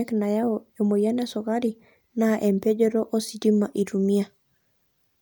nayau emoyian esukari naa empejoto ositima eitumiyai.